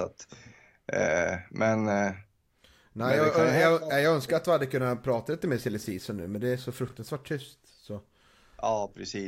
att, uh, men... Uh Nej, jag, jag, jag, jag, önskar att vi hade kunnat prata lite mer silly season nu, men det är så fruktansvärt tyst. Så. Ja, precis.